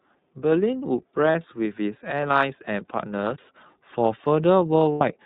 Berlin would press with its allies and partners for further worldwide